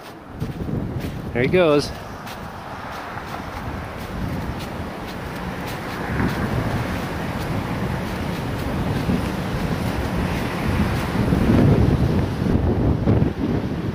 There he goes.